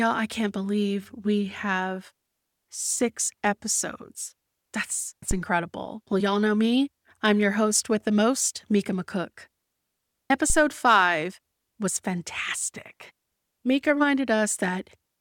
Y'all, I can't believe we have six episodes. That's, that's incredible. Well, y'all know me. I'm your host with the most, Mika McCook. Episode five was fantastic. Mika reminded us that